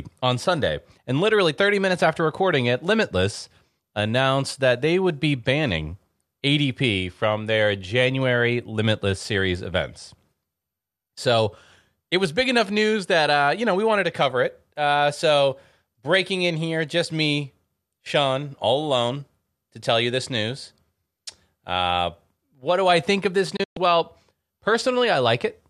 on Sunday, and literally 30 minutes after recording it, Limitless announced that they would be banning ADP from their January Limitless Series events. So it was big enough news that, uh, you know, we wanted to cover it. Uh, so breaking in here, just me, Sean, all alone to tell you this news. Uh, what do I think of this news? Well, personally, I like it.